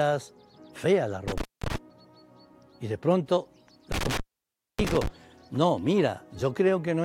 fea la Y de pronto la no, mira, yo creo que no